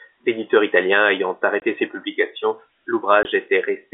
L'éditeur italien ayant arrêté ses publications, l'ouvrage était resté